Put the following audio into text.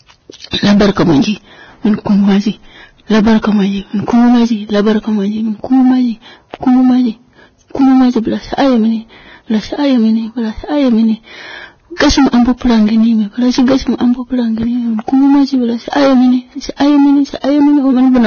La barka monji mɨn kumbumaji, la barka monji mɨn kumbumaji, la barka monji mɨn kumbumaji, miln kumbumaji, kumbumaji kumbumaji bɨla shiji ayemɨni gashumu ambo pɨrangini me, bɨla shi gashumu ambo pɨra ngini me mɨn kumbumaji bɨla shi ayemɨni boshi ayemɨni woi mɨn bɨna